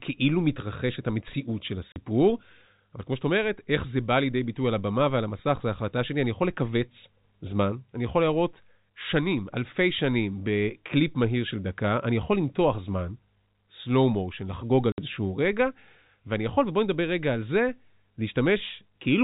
כאילו מתרחשת המציאות של הסיפור, אבל כמו שאת אומרת, איך זה בא לידי ביטוי על הבמה ועל המסך, זו החלטה שלי, אני יכול לכווץ זמן, אני יכול להראות שנים, אלפי שנים, בקליפ מהיר של דקה, אני יכול למתוח זמן, slow motion, לחגוג על איזשהו רגע, ואני יכול, ובואו נדבר רגע על זה, להשתמש כאילו